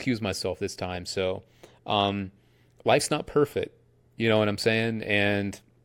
excuse myself this time. So um, life's not perfect, you know what I'm saying? And